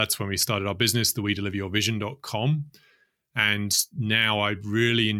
that's when we started our business, the We Deliver Your vision.com. And now I really